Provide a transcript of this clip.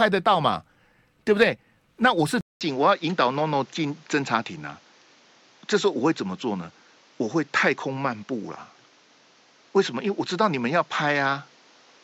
拍得到嘛，对不对？那我是法警，我要引导 NO NO 进侦查艇啊。这时候我会怎么做呢？我会太空漫步啦。为什么？因为我知道你们要拍啊，